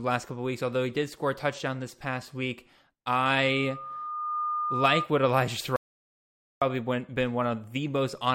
the last couple weeks. Although he did score a touchdown this past week, I like what Elijah Sarratt probably been one of the most on